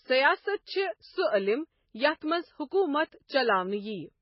سِیاسَتھ چھےٚ سُہ عٔلم یَتھ مَنٛز حۆکوٗمَتھ چَلاونہٕ یِیہِ۔